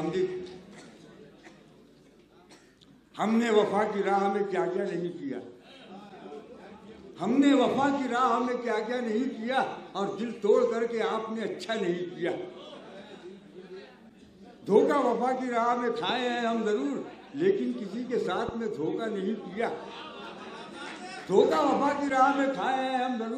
आमदी हमने वफा की राह में क्या क्या नहीं किया हमने वफा की राह में क्या क्या नहीं किया और दिल तोड़ करके आपने अच्छा नहीं किया धोखा वफा की राह में खाए हैं हम जरूर लेकिन किसी के साथ में धोखा नहीं किया धोखा वफा की राह में खाए हैं हम